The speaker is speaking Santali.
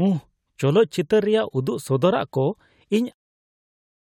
ᱩᱦᱦᱦ ! ᱪᱚᱞᱚᱛ ᱪᱤᱛᱟᱹᱨ ᱨᱮᱭᱟᱜ ᱩᱫᱩᱜ ᱥᱚᱫᱚᱨᱟᱜ ᱠᱚ ᱤᱧ ᱟᱹᱰᱤ ᱵᱮᱥᱩᱠᱷ ᱠᱤᱫᱤᱧᱟᱭ